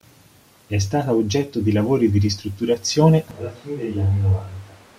È stata oggetto di lavori di ristrutturazione alla fine degli anni novanta.